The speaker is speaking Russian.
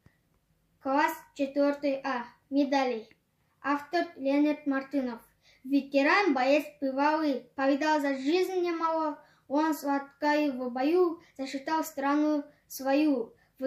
класс 4А, медалей. Автор Леонид Мартынов. Ветеран, боец бывалый, повидал за жизнь немало, он сладкою в бою защитал страну свою. В